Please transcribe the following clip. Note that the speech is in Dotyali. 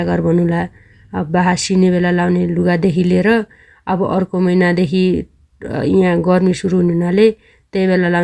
अरेइ भनुला । अब बासा सिनेबेला लाउन्या लुगादेखि लिएर अब अर्को मैनादेखि या गर्मी सुरु हुने हुनाले त्यै बेला